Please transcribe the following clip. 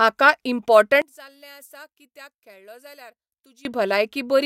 हाका इम्पोर्टंट जाल्लें आसा कित्याक खेळ्ळो जाल्यार तुजी भलायकी बरी